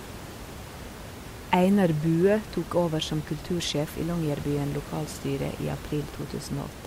Einar Buø tok over som kultursjef i Longyearbyen lokalstyre i april 2008.